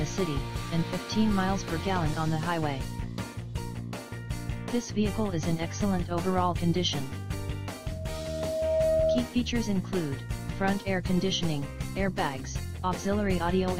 the city, and 15 miles per gallon on the highway. This vehicle is in excellent overall condition. Key features include, front air conditioning, airbags, auxiliary audio